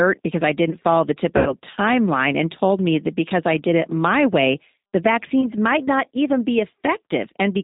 dirt because I didn't follow the typical timeline and told me that because I did it my way, the vaccines might not even be effective. And